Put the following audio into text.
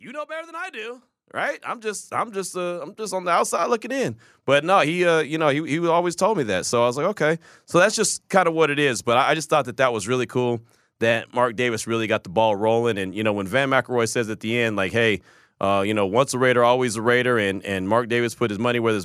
You know better than I do, right? I'm just, I'm just, uh, I'm just on the outside looking in. But no, he, uh, you know, he, he always told me that. So I was like, okay. So that's just kind of what it is. But I, I just thought that that was really cool that Mark Davis really got the ball rolling. And you know, when Vann McElroy says at the end, like, hey, uh, you know, once a Raider, always a Raider. And, and Mark Davis put his money where his